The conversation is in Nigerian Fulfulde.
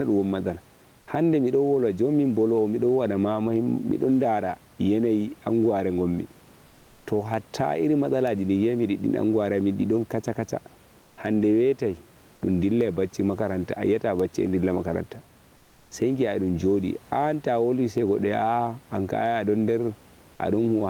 duwan matsala hande midon wolwa jundo miɗon dera yanayi anguware gommi to hatta irin matsalaji di ginmi diddi ɗiɗon kacha kacha hande wetai dun hebai bacci dillai makaranta ayita bacci e dilla makaranta sai giya edun jodi han ta wolwai sai goddo wia ahah an ankam adun huwa